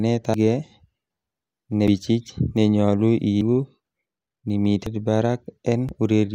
sindanetabge nebichich nenyolu iigu nimited barak en